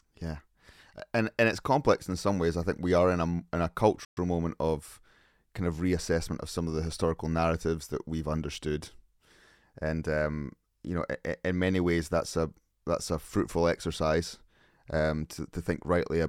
Yeah, and and it's complex in some ways. I think we are in a in a cultural moment of kind of reassessment of some of the historical narratives that we've understood, and um, you know, in, in many ways, that's a that's a fruitful exercise um, to to think rightly